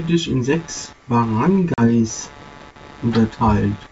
politisch in sechs Baranggays unterteilt.